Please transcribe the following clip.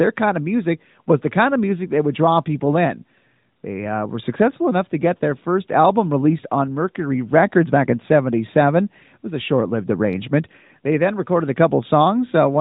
their kind of music was the kind of music that would draw people in. They uh, were successful enough to get their first album released on Mercury Records back in 77. It was a short lived arrangement. They then recorded a couple songs, uh, one